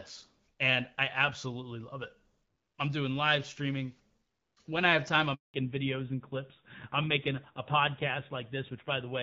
this. And I absolutely love it. I'm doing live streaming when I have time, I'm making videos and clips. I'm making a podcast like this, which, by the way,